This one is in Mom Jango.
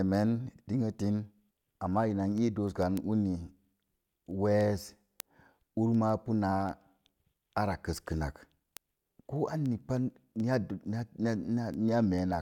nen tingtin amaa ina ni dooskaan uni wees ur ma puna ara kəskənnak. Ko anni tan nia nia nia meenak